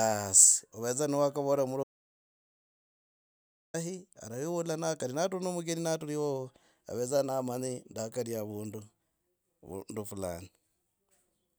Baas, ovedza wakavora murogori vurahi areulaa no kali natura no omugeni sasa ewoho avedza namanyi ndakarya avundu fulani